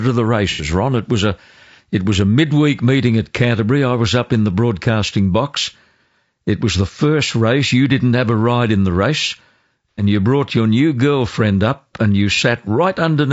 to the races, Ron. It was a it was a midweek meeting at Canterbury. I was up in the broadcasting box. It was the first race. You didn't have a ride in the race, and you brought your new girlfriend up, and you sat right underneath